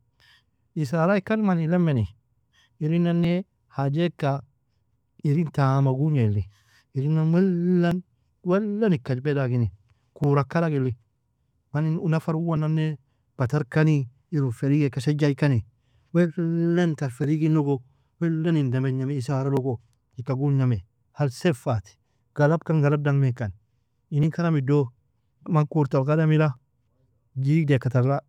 Isaaraikan mani lemani, irin nane hajaeka irin taama gugne li. Irin nan wellan wellan ikka ajbedagini, kurak alagi li. Manin nafar uuan nane batarkani, irun farigeka shajaykani, wellan tar fariginugu, wellan indamajiname isaaralogo, takka gugnami, hallsefaati, galabkaan, galabdaan mekaan, inin karamido man kurtalgadamila, digddeaka tala